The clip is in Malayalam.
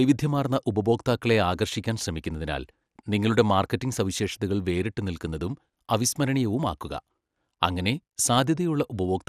വൈവിധ്യമാർന്ന ഉപഭോക്താക്കളെ ആകർഷിക്കാൻ ശ്രമിക്കുന്നതിനാൽ, നിങ്ങളുടെ മാർക്കറ്റിംഗ് സവിശേഷതകൾ വേറിട്ടുനിൽക്കുന്നതും അവിസ്മരണീയവുമാക്കുക, അങ്ങനെ സാധ്യതയുള്ള ഉപഭോക്താക്കൾ